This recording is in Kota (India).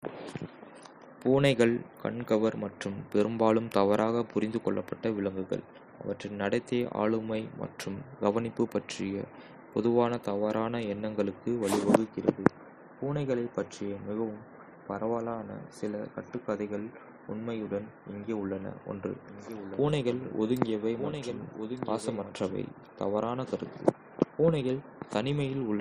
பூனைகள் கண்கவர் மற்றும் பெரும்பாலும் தவறாகப் புரிந்து கொள்ளப்பட்ட விலங்குகள், அவற்றின் நடத்தை, ஆளுமை மற்றும் கவனிப்பு பற்றிய பொதுவான தவறான எண்ணங்களுக்கு வழிவகுக்கிறது பூனைகளைப் பற்றிய மிகவும் பரவலான சில கட்டுக்கதைகள், உண்மையுடன் இங்கே உள்ளன. பூனைகள் ஒதுங்கியவை மற்றும் பாசமற்றவை தவறான கருத்து. பூனைகள் தனிமையில்